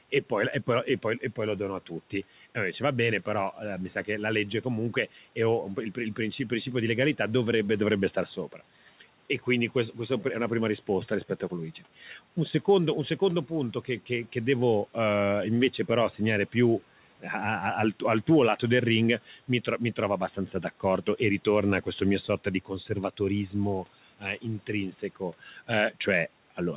e poi, e poi, e poi, e poi lo dono a tutti. E allora dice va bene però eh, mi sa che la legge comunque e il, il, principio, di legalità dovrebbe, dovrebbe star sopra. E quindi questo, questa è una prima risposta rispetto a quello che dicevi. Un secondo, un secondo punto che, che, che devo uh, invece però segnare più eh, a, a, al, tuo lato del ring mi, tro- mi, trovo abbastanza d'accordo e ritorna a questo mio sorta di conservatorismo uh, intrinseco, uh, cioè allora,